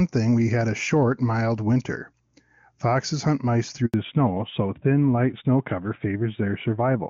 thing, we had a short, mild winter. Foxes hunt mice through the snow, so thin, light snow cover favors their survival.